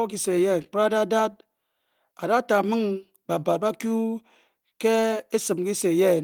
kyise kparadadat buanre